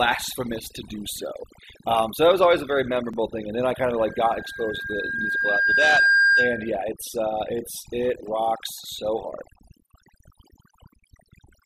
blasphemous to do so. Um, so that was always a very memorable thing. And then I kind of like got exposed to the musical after that, and yeah, it's uh, it's it rocks so hard.